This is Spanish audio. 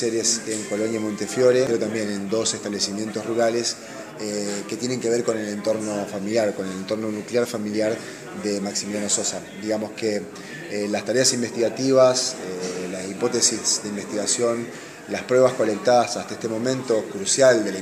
Ceres, en Colonia Montefiore, pero también en dos establecimientos rurales eh, que tienen que ver con el entorno familiar, con el entorno nuclear familiar de Maximiliano Sosa. Digamos que eh, las tareas investigativas, las hipótesis de investigación, las pruebas colectadas hasta este momento crucial de la